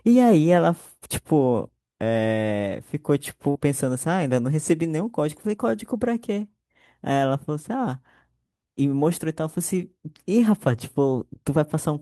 E aí ela, tipo, eh, ficou, tipo, pensando assim, ah, ainda não recebi nenhum código. Falei, código pra quê? Aí ela falou assim, ah, e me mostrou e tal, eu falei assim, ih, rapaz, tipo, tu vai passar um